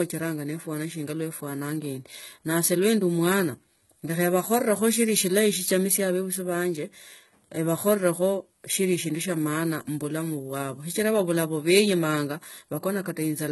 bashira nifwana shinga wefuananga indi. Basi nendi mwana nembakho khole shina sindu sina shilayi shichamishishya bebisi banje khakhorirekho shindu shi maana mubulamu bwabe sichila nabo beyimananga bakona kata injara